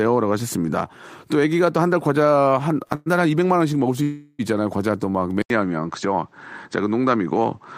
라고 하셨습니다. 또 아기가 또 한 달 과자 한, 한 달에 한 200만 원씩 먹을 수 있잖아요. 과자 또 막 매니아면. 그죠? 자, 그 농담이고. 뭐 정말